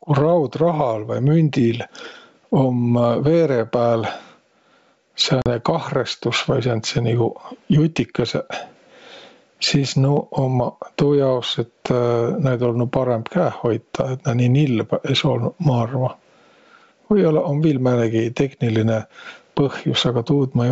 Ku raudrahal vai mündil um veere pääl kahrõstus vai sääntseq nigu jutikõsõq, sis nuuq ummaq tuujaos, et naid olnuq parõmb käeh hoitaq, et naaq nii nilbõq es olnuq, ma arva. Või-ollaq um viil määnegi tekniline põhjus, a tuud ma